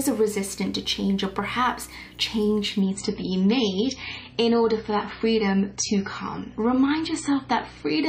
is a resistance to change or perhaps change needs to be made in order for that freedom to come. Remind yourself that freedom